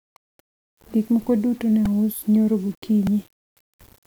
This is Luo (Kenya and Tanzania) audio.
vitu vyote viliuzwa jana asubuhi